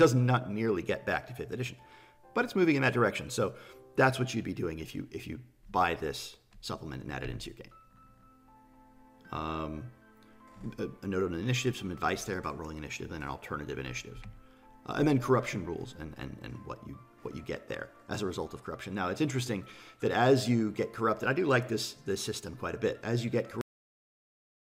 does not nearly get back to fifth edition, but it's moving in that direction. So that's what you'd be doing if you if you buy this supplement and add it into your game. Um, a, a note on initiative, some advice there about rolling initiative and an alternative initiative, uh, and then corruption rules and, and, and what you what you get there as a result of corruption. Now, it's interesting that as you get corrupted, I do like this, this system quite a bit. As you get actually